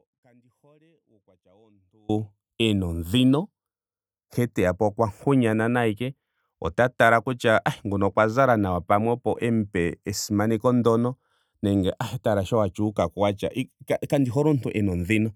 ena ondhino. nkene teyapo okwa nkunyana ashike. ota tala kutya ah nguno okwa zala nawa pamwe opo emu pe esimaneko ndono. nenge ah tala sho atya uukaku wa tya. Kandi hole omuntu ena ondhino.